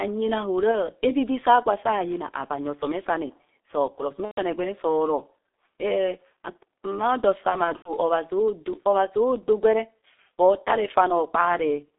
hanyina hora hekikii saa sanyina avaa nyi somesane osomesane gwe re saa oro er mina odoo samarwo abhazi odoo abbazi odoo gwere mo taa refane okoaare